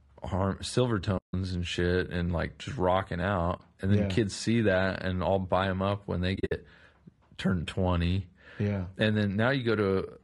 harm, Silvertones and shit and like just rocking out. And then yeah. kids see that and I'll buy them up when they get turned 20. Yeah. And then now you go to